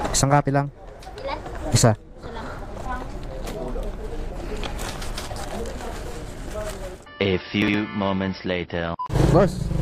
Isang copy lang. Isa. A few moments later. Boss,